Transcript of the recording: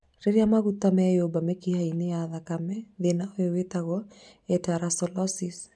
Rĩrĩa maguta meyũmba mĩkiha-inĩ ya thakame, thĩna ũyũ wĩtagwo aterosclerosis